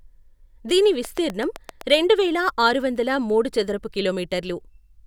దీని విస్తీర్ణం రెండువేల ఆరు వందల మూడు చదరపు కిలోమీటర్లు.